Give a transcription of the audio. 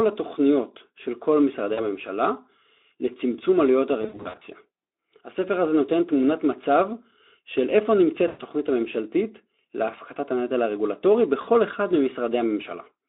התוכניות של כל משרדי הממשלה לצמצום עלויות הרגולציה. הספר הזה נותן תמונת מצב של איפה נמצאת התוכנית הממשלתית להפחתת הנטל הרגולטורי בכל אחד ממשרדי הממשלה.